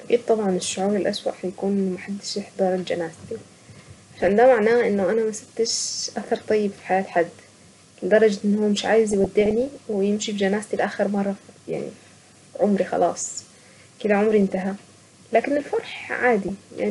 اكيد طبعا الشعور الاسوء هيكون ما حدش يحضر جنازتي عشان ده معناه انه انا ما سبتش اثر طيب في حياة حد لدرجة ان هو مش عايز يودعني ويمشي بجنازتي لاخر مرة يعني في عمري خلاص كده عمري انتهى لكن الفرح عادي